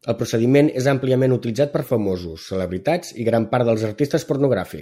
El procediment és àmpliament utilitzat per famosos, celebritats i gran part dels artistes pornogràfics.